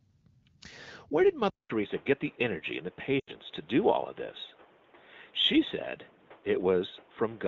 Where did Mother Teresa get the energy and the patience to do all of this? She said it was from